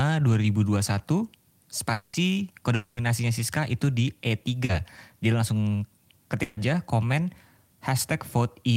2021 spasi kode nominasinya Siska itu di E3. Dia langsung ketik aja komen hashtag vote